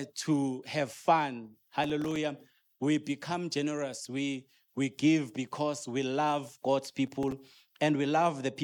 to have fun. Hallelujah. We become generous. We, we give because we love God's people and we love the